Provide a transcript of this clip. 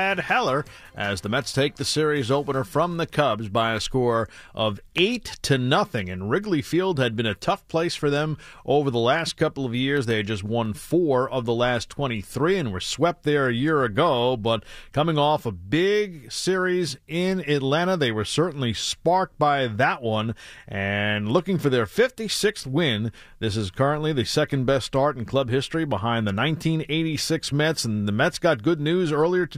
Heller as the Mets take the series opener from the Cubs by a score of 8 to nothing. And Wrigley Field had been a tough place for them over the last couple of years. They had just won 4 of the last 23 and were swept there a year ago, but coming off a big series in Atlanta, they were certainly sparked by that one and looking for their 56th win. This is currently the second best best start in club history behind the 1986 Mets, and the Mets got good news earlier